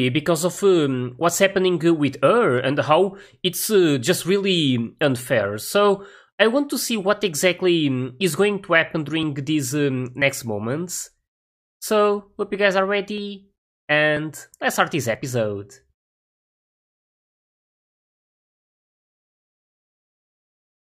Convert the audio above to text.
because of um, what's happening uh, with her and how it's uh, just really unfair. So I want to see what exactly um, is going to happen during these um, next moments. So hope you guys are ready and let's start this episode.